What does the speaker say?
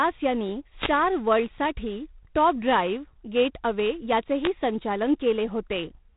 दास यांनी स्टार वर्ल्डसाठी top drive getaway याचेही संचालन केले होते.